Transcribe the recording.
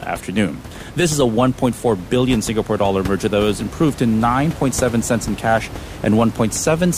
afternoon. This is a 1.4 billion Singapore dollar merger that was improved to 9.7 cents in cash and 1.7729